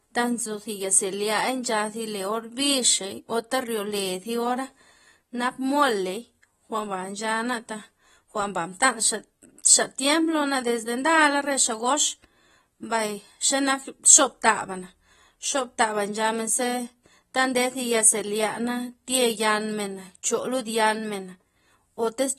taj nzo thi yeselai, ncha le zi orbixey ota ryole zyora' nak moley, jwa'n ba nchana taj jwa'nba mtanxa xa' tiemp lona desde ndala re xa gox, mbay xenak xoptaba'na xoptaba nchamen zeta nde zi yaze lyana', tye yanmen'na, ncholud yanmen'na o tiz